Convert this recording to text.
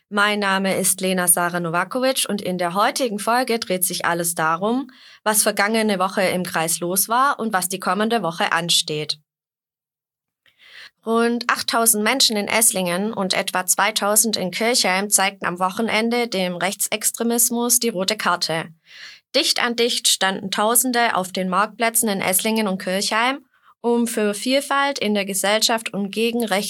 Mein Name ist Lena Sara Novakovic und in der heutigen Folge dreht sich alles darum, was vergangene Woche im Kreis los war und was die kommende Woche ansteht. Rund 8000 Menschen in Esslingen und etwa 2000 in Kirchheim zeigten am Wochenende dem Rechtsextremismus die rote Karte. Dicht an dicht standen Tausende auf den Marktplätzen in Esslingen und Kirchheim, um für Vielfalt in der Gesellschaft und gegen